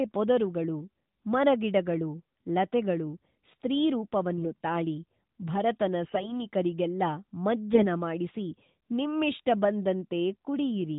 ಪೊದರುಗಳು, ಮರಗಿಡಗಳು, ಲತೆಗಳು, ಸ್ತ್ರೀ ರೂಪವನ್ನು ತಾಳಿ ಭರತನ ಸೈನಿಕರಿಗೆಲ್ಲ ಮಜ್ಜನ ಮಾಡಿಸಿ ನಿಮ್ಮಿಷ್ಟಬಂದಂತೆ ಕುಡಿಯಿರಿ